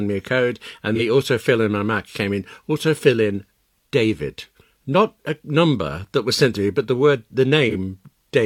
me a code, and the autofill in my Mac came in, autofill in David. Not a number that was sent to me, but the word, the name